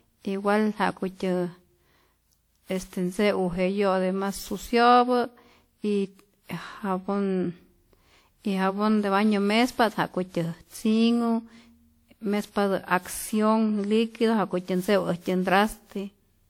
igual ja'kutyä este ntze'u je yo'te mas suciopä y aj jabon de baño mespa't ja'kutyä tzinhu, mespatä accion liquido ja'kutyä ntze'u äjtyä ntraste.